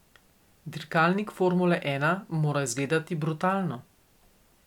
Dirkalnik formule ena mora izgledati brutalno.